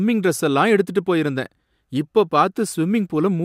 swimming டிரஸ்ஸெல்லாம் எடுத்துட்டு போயிருந்தேன், இப்ப பார்த்து ஸ்விம்மிங் பூல